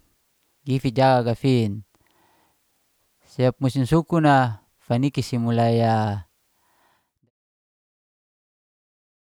gifit jaga gafin, siap musim sukun a faniki si mulai datiuw ata